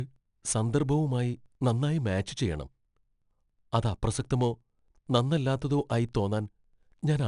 സന്ദർഭവുമായി നന്നായി മാച്ച് ചെയ്യണം . അത് അപ്രസക്തമോ നന്നല്ലാത്തതോ ആയി തോന്നാൻ ഞാൻ